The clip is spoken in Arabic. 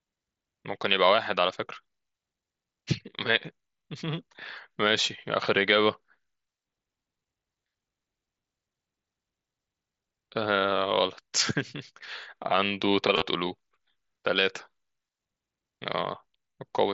ممكن يبقى واحد على فكرة ماشي آخر إجابة آه غلط عنده تلات قلوب تلاتة اه قوي